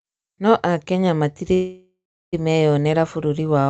no akenya matire meyonera bũrũri wao